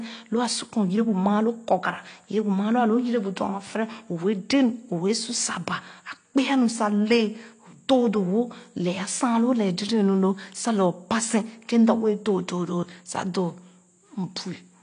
lo su kèn o yɛrɛ bu maa lò korgarra yare bu maa ale o yɛrɛ bu dorna fɛrɛ o wɛɛ dē nu o wɛɛ su sa ba a kpe a nu sa le o doo doo-wo lɛɛ a sa en loo lɛɛ dèdèn nu loo lɛɛ o ba sèn kèn m da wɛɛ doo doo doo a doo lo sa bui